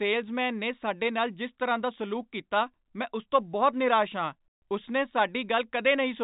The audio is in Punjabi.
ਸੇਲਜ਼ਮੈਨ ਨੇ ਸਾਡੇ ਨਾਲ ਜਿਸ ਤਰ੍ਹਾਂ ਦਾ ਸਲੂਕ ਕੀਤਾ, ਮੈਂ ਉਸ ਤੋਂ ਬਹੁਤ ਨਿਰਾਸ਼ ਹਾਂ, ਉਸ ਨੇ ਸਾਡੀ ਗੱਲ ਕਦੇ ਨਹੀਂ